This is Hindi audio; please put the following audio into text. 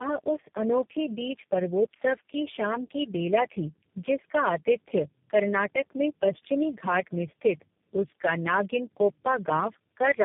उस अनोखे बीज पर्वोत्सव की शाम की बेला थी, जिसका आतिथ्य, कर्नाटक में पश्चिमी घाट में स्थित, उसका नागिन कोप्पा गाँव कर